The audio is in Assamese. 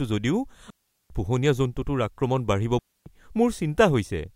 যদিও পোহনীয়া জন্তুটোৰ আক্ৰমণ বাঢ়িব মোৰ চিন্তা হৈছে।